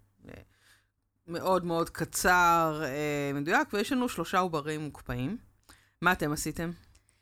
אה, מאוד מאוד קצר, אה, מדויק, ויש לנו שלושה עוברים מוקפאים. מה אתם עשיתם?